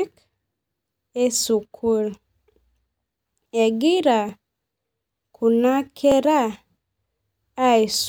esukul egira kuna kera